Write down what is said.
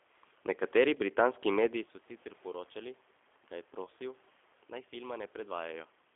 Nekateri britanski mediji so sicer poročali, da je prosil, naj filma ne predvajajo.